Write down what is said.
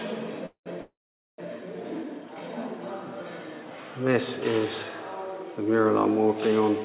This is the mural I'm working on